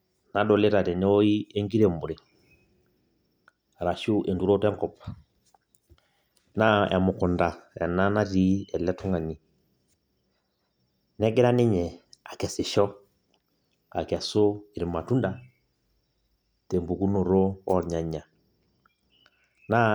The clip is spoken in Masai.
nadolita tenewoi enkiremore. Arashu enturoto enkop. Naa emukunda ena natii ele tung'ani. Negira ninye akesisho akesu irmatunda tempukunoto ornyanya. Naa